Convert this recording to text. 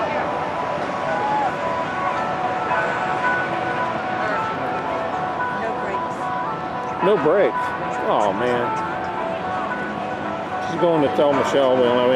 No brakes. Oh man. She's going to tell Michelle we don't have